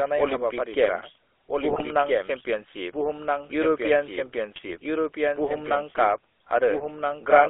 खुंजानाय हाबाफारिफोरा Olympic games, बुहुमनां चेम्पियनशिप, युरपीयान चेम्पियनशिप, बुहुमनां काप आरो